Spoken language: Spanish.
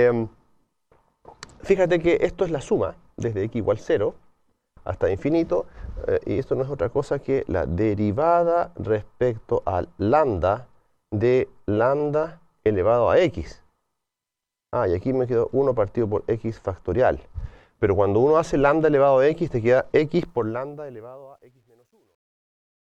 em, fíjate que esto es la suma desde x igual 0 hasta infinito. Eh, y esto no es otra cosa que la derivada respecto a lambda de lambda elevado a x. Ah, y aquí me quedó 1 partido por x factorial. Pero cuando uno hace lambda elevado a x, te queda x por lambda elevado a x menos 1